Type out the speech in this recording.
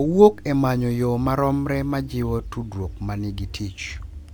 Owuok e manyo yo maromre ma jiwo tudruok ma nigi tich